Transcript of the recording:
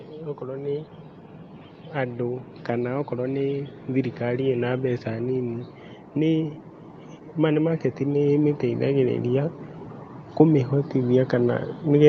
okorwo nĩ andũ kana okorwo nĩ thirikari ĩna mbeca nini, nĩ money market nĩmĩteithagirĩria kũmĩhotithia kana nĩgetha